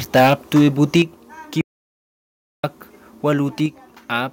ab tebutik, kimwa ak walutik ab